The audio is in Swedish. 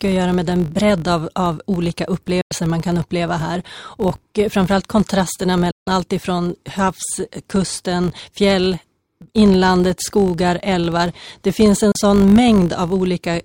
att göra med den bredd av, av olika upplevelser man kan uppleva här och eh, framförallt kontrasterna mellan allt ifrån havskusten, fjäll, inlandet, skogar, älvar. Det finns en sån mängd av olika